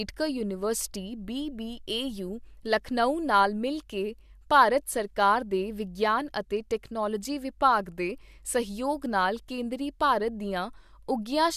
university B B A U, Lucknow ਨਾਲ ਮਿਲ ਕੇ ਭਾਰਤ ਸਰਕਾਰ ਦੇ ਵਿਗਿਆਨ ਅਤੇ ਟੈਕਨੋਲੋਜੀ ਵਿਭਾਗ ਦੇ ਸਹਿਯੋਗ ਨਾਲ ਕੇਂਦਰੀ ਭਾਰਤ ਦੀਆਂ ਉੱਘੀਆਂ